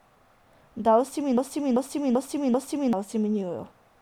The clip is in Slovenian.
Dal si mi dal si mi njiju.